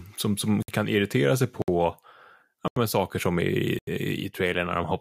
som, som kan irritera sig på ja, saker som i, i, trailern när de hoppar